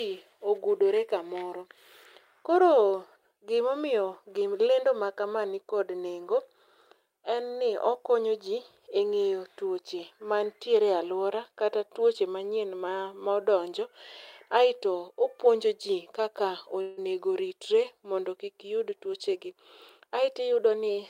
ogudore kamoro. Koro, gimo miyo, gim lendo ma kama nikod nengo, en ni okonyo ji eng'eyo twoche manitiere aluora, kata twoche manyien ma modonjo, aeto opuonjo ji kaka onego ritre mondo kik yud twoche gi. Aeto iyudo ni